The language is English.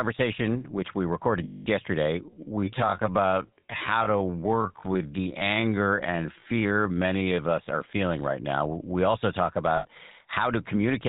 conversation, which we recorded yesterday, we talk about how to work with the anger and fear many of us are feeling right now. We also talk about how to communicate